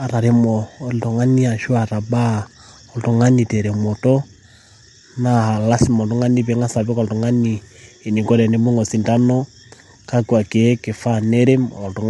eremisho ashu ebakisho naa ing'as aliki eniko teneibung osintano naa kakwa keek ifaa nicho,